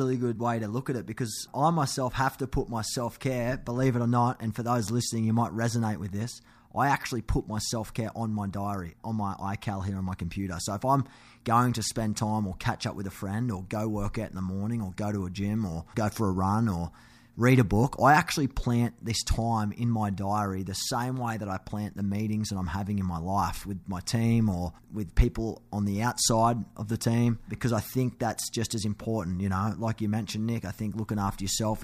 really good way to look at it because I myself have to put my self care, believe it or not, and for those listening, you might resonate with this. I actually put my self care on my diary, on my iCal here on my computer. So if I'm going to spend time or catch up with a friend or go work out in the morning or go to a gym or go for a run or read a book, I actually plant this time in my diary the same way that I plant the meetings that I'm having in my life with my team or with people on the outside of the team because I think that's just as important, you know. Like you mentioned, Nick, I think looking after yourself